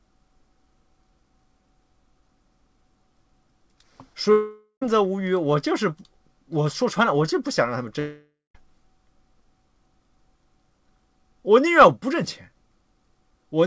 水则无鱼，我就是我说穿了，我就不想让他们挣我宁愿我不挣钱，我